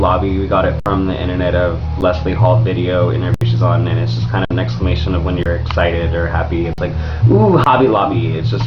Lobby. We got it from the internet of Leslie Hall video interview she's on, and it's just kind of an exclamation of when you're excited or happy. It's like, ooh, Hobby Lobby. It's just